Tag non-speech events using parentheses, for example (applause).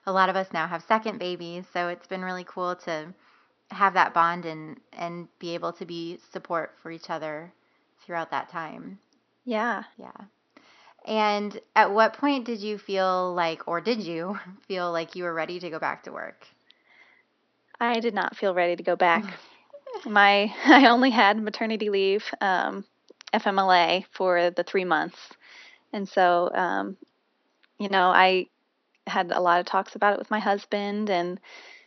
a lot of us now have second babies, so it's been really cool to have that bond and and be able to be support for each other throughout that time. Yeah. Yeah. And at what point did you feel like, or did you (laughs) feel like you were ready to go back to work? I did not feel ready to go back. My (laughs) I only had maternity leave, um, FMLA for the three months, and so um, you know I had a lot of talks about it with my husband, and